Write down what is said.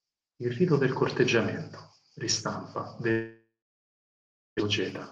Il rito del corteggiamento", ristampa del "Geta".